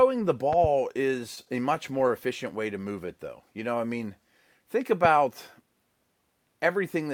throwing the ball is a much more efficient way to move it, though. You know, I mean, think about everything that